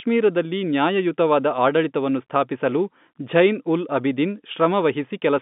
ಕಾಶ್ಮೀರದಲ್ಲಿ ನ್ಯಾಯಯುತವಾದ ಆಡಳಿತವನ್ನು ಸ್ಥಾಪಿಸಲು ಝೈನ್ ಉಲ್ ಅಬಿದಿನ್, ಶ್ರಮವಹಿಸಿ ಕೆಲಸ